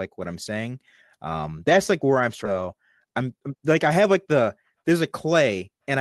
like what I'm saying. Um that's like where I'm struggling. So I'm um, like I have like the there's a clay and